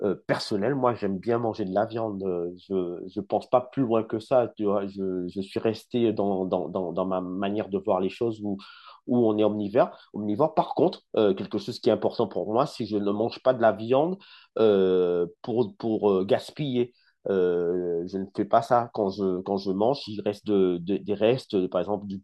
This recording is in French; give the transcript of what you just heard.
euh, personnel, moi, j'aime bien manger de la viande. Euh, Je ne pense pas plus loin que ça. Tu vois, je, je suis resté dans, dans, dans, dans ma manière de voir les choses où, où on est omnivore. Omnivore, par contre, euh, quelque chose qui est important pour moi, si je ne mange pas de la viande euh, pour, pour euh, gaspiller. Euh, je ne fais pas ça quand je, quand je mange. Il reste de- de- des restes, par exemple, du